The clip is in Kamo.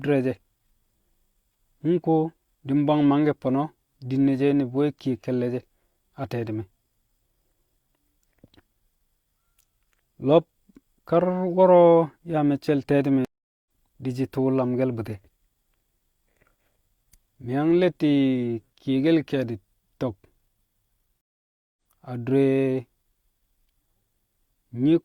re̱ she̱. Mu̱ nkuwo di̱ mbwang mangkẹ, fo̱no̱ din ne shẹ ni̱bi̱ we̱ kiye ke̱lle̱ she̱ a te̱ti̱me̱. Lo̱b kar wo̱ro̱ yaa me̱cce̱l te̱tu̱me̱ di̱shi̱ tṵṵ lamke̱l bu̱ti̱ e̱. Mi̱ yang le̱tti̱ kiyekel ke̱e̱di̱ to̱k adure nyi̱